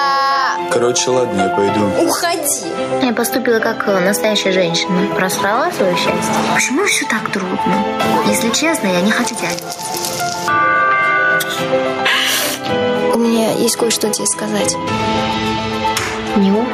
Короче, ладно, я пойду. Уходи. Я поступила как э, настоящая женщина. Просрала свое счастье. Почему все так трудно? Если честно, я не хочу тебя любить. У меня есть кое-что тебе сказать. Ню